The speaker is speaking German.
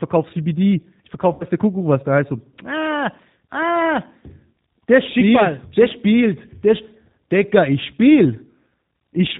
verkaufe CBD, ich verkaufe weiß der Kuckuck was, da heißt so, ah, ah, der spielt, der spielt, der Decker, ich spiel, ich